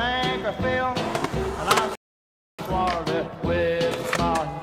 drink our fill, and I swallowed it with a